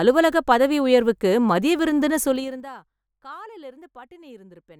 அலுவலகப் பதவி உயர்வுக்கு மதிய விருந்துன்னு சொல்லிருந்தா காலைல இருந்து பட்டினி இருந்துருப்பேனே.